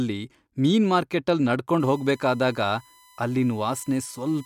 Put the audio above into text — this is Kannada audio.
ಮೀನ್ ಮಾರ್ಕೆಟ್ಟಲ್ ನಡ್ಕೊಂಡ್ ಹೋಗ್ಬೇಕಾದಾಗ ಅಲ್ಲಿನ್ ವಾಸ್ನೆ ಸ್ವಲ್ಪನೂ